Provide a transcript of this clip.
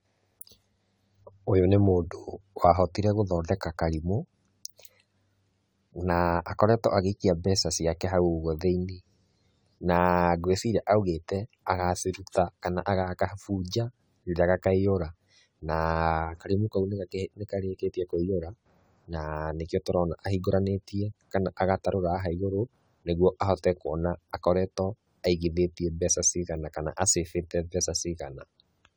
Ũyũ nĩ mũndũ wahotire gũthondeka karimũ, na akoretwo agĩikia mbeca ciake hau ũguo thĩ-inĩ, na ngwĩciria augĩte agaciruta kana agagabunja rĩrĩa gakaihũra, na karimũ kau nĩ karĩkĩtie kũihũra, na nĩkĩo tũrona ahingũranĩtie kana agatarũra haha igũrũ, nĩguo ahote kuona akoretwo aigithĩtie mbeca cigana kana a save ĩte mbeca cigana.